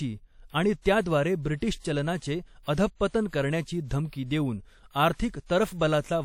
आणि त्याद्वारे ब्रिटीश चलनाचे अधःपतन करण्याची धमकी देऊन आर्थिक तरफबलाचा